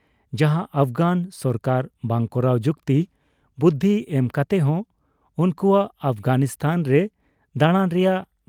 ᱡᱟᱦᱟᱸ ᱟᱯᱷᱜᱟᱱ ᱥᱚᱨᱠᱟᱨ ᱵᱟᱝ ᱠᱚᱨᱟᱣ ᱡᱩᱠᱛᱤ ᱵᱩᱫᱫᱷᱤ ᱮᱢ ᱠᱟᱛᱮᱦᱚᱸ ᱩᱱᱠᱩᱣᱟᱜ ᱟᱯᱜᱷᱟᱱᱤᱛᱟᱱ ᱨᱮ ᱫᱟᱸᱲᱟᱱ ᱨᱮᱭᱟᱜ